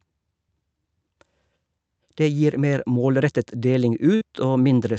Det gir mer målrettet deling ut, og mindre